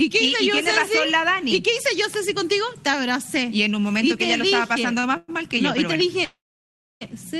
¿Y qué hice yo, tiene razón la Dani. ¿Y qué hice yo, Ceci, contigo? Te abracé. Y en un momento que ya lo estaba pasando más mal que yo. No, y te dije,